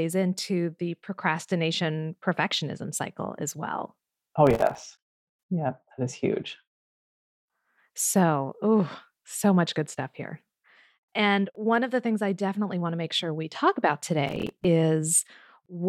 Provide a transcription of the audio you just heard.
into the procrastination perfectionism cycle as well. Oh, yes. Yeah, that is huge. So, ooh, so much good stuff here. And one of the things I definitely want to make sure we talk about today is